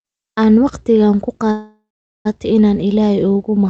Aan wakhtigan ku qaato inaan Ilaahay ugu